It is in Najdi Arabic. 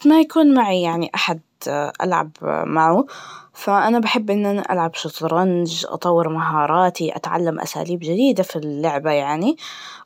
ما يكون معي يعني أحد ألعب معه, أنا بحب إن انا ألعب شطرنج, أطور مهاراتي, أتعلم أساليب جديدة في اللعبة يعني,